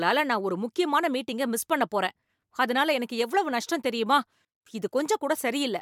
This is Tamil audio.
உங்களால நான் ஒரு முக்கியமான மீட்டிங்க மிஸ் பண்ணப் போறேன், அதனால எனக்கு எவ்வளவு நஷ்டம் தெரியுமா? இது கொஞ்சம் கூட சரியில்ல.